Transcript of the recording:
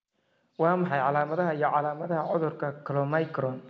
Waa maxay calaamadaha iyo calaamadaha cudurka haynta Chylomicron?